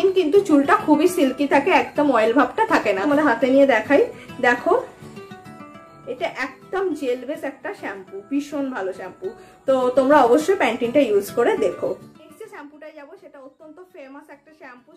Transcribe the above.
দিন কিন্তু চুলটা খুবই সিল্কি থাকে একদম অয়েল ভাবটা থাকে না আমাদের হাতে নিয়ে দেখাই দেখো এটা একদম জেল বেস একটা শ্যাম্পু ভীষণ ভালো শ্যাম্পু তো তোমরা অবশ্যই প্যান্টিনটা ইউজ করে দেখো নেক্সট যে শ্যাম্পুটায় যাবো সেটা অত্যন্ত ফেমাস একটা শ্যাম্পু